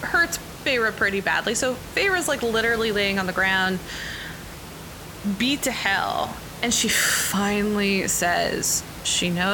hurts Feyre pretty badly. So Feyre's like literally laying on the ground, beat to hell. And she finally says she knows